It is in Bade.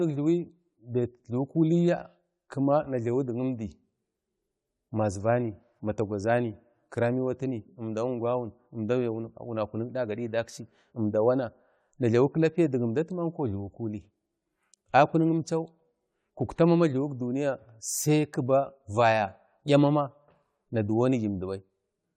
jliwi kima na jlawi əmd masarni, matagwazani, kiramiwatini mda kingwawun, əmda bai wuna kunik da gadi daksi əmda wana, wuna jlabi kilapiya dik əmdi atiyau jluwi kuli akunik inchau kazina mama sai kiba vaya 'yamama na diwoni gi əmdi bai,